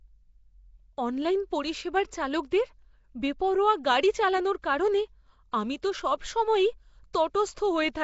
online পরিষেবার চালকদের বেপরোয়া গাড়ি চালানোর কারণে আমি তো সবসময়ই তটস্থ হয়ে